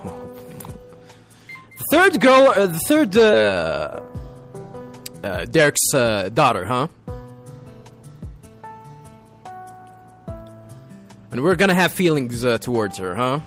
Third girl, uh, the third uh, uh Derek's uh, daughter, huh? And we're gonna have feelings uh, towards her, huh?